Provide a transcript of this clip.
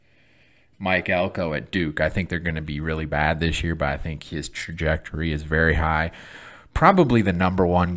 Mike Elko at Duke. I think they're going to be really bad this year, but I think his trajectory is very high. Probably the number one